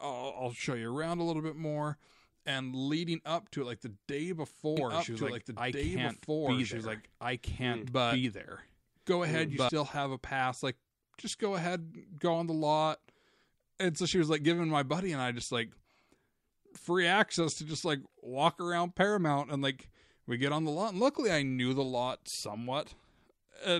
I'll, I'll show you around a little bit more." And leading up to it, like the day before, she was like, "I can't be there," mm. but go ahead. You still have a pass. Like just go ahead, go on the lot. And so she was like giving my buddy and I just like free access to just like walk around Paramount and like we get on the lot. And luckily I knew the lot somewhat.